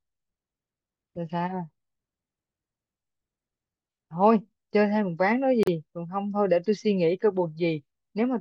à sao thôi chơi thêm một ván nói gì còn không thôi để tôi suy nghĩ coi bụt gì nếu mà